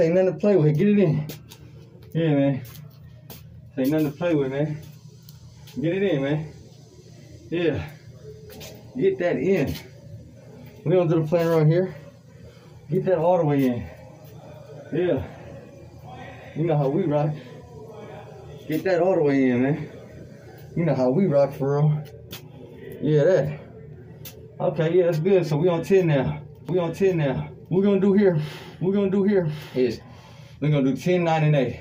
ain't nothing to play with. Get it in. Yeah, man. This ain't nothing to play with, man. Get it in, man. Yeah. Get that in. We don't do the plan around here. Get that waterway in. Yeah. You know how we rock. Get that waterway in, man. You know how we rock for real. Yeah, that. Okay, yeah, that's good. So we on 10 now. What we're gonna do here is we're gonna do 10, 9, and 8.